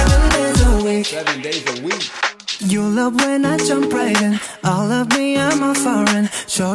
seven days a week. Seven days a week. You love when I jump